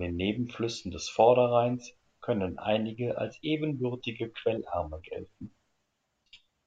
den Nebenflüssen des Vorderrheins können einige als ebenbürtige Quellarme gelten.